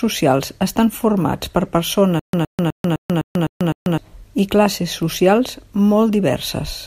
socials estan formats per persones i classes socials molt diverses.